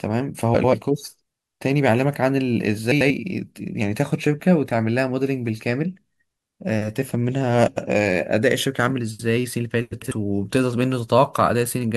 تمام فهو الكورس تاني بيعلمك عن ال... ازاي ت- يعني تاخد شركة وتعمل لها موديلنج بالكامل آه تفهم منها آه أداء الشركة عامل ازاي السنة اللي فاتت وبتقدر منه تتوقع أداء السنة